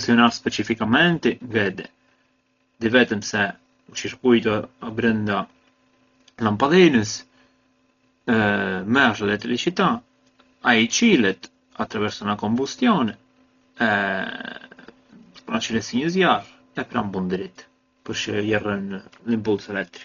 funcjonar specificamenti ngë e di, di vetë se u circuitu abrënda lampadhinës merr l’elettricità, ai çilet attraverso na combustione e pran çilet si një zjarr e pranë bunë dritë përçë jarrën l’impulsu elettrico.